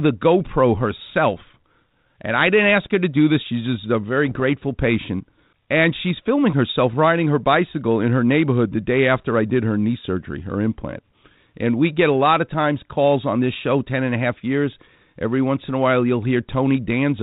the GoPro herself. And I didn't ask her to do this. She's just a very grateful patient. And she's filming herself riding her bicycle in her neighborhood the day after I did her knee surgery, her implant. And we get a lot of times calls on this show, 10 and a half years. Every once in a while, you'll hear Tony Danza